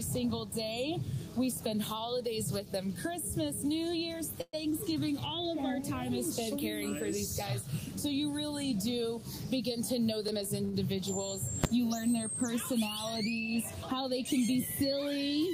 single day. We spend holidays with them Christmas, New Year's, Thanksgiving. All of our time is spent caring for these guys so you really do begin to know them as individuals. You learn their personalities, how they can be silly